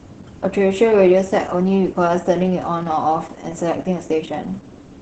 a traditional radio set only requires turning it on or off and selecting a station